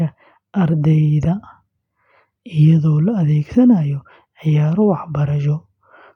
ardayda, iyadoo la adeegsanayo ciyaaro waxbarasho,